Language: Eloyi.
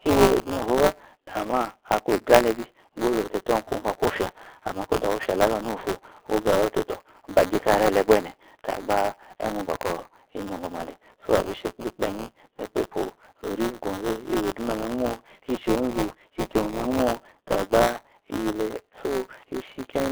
iwowu iduma foba ama aku ega lebi gba ozɔte leri lebi sɔkuwo aku ofya amo kwo da ofya lala ɔnu uwufo oga ozɔte tɔ gba gyi ri ele bye ne gba edu bɔkɔ ingɔ male abishiaku ikpenyikwo aku ikpepoori iyi kwoze iwo eduma medu mo ishi ozu iuyomo meøu mo layi gba iyile ishi kuya